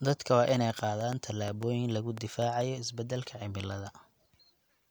Dadka waa in ay qaadaan tallaabooyin lagu difaacayo isbedelka cimilada.